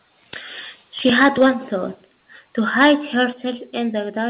She had one thought — to hide herself in the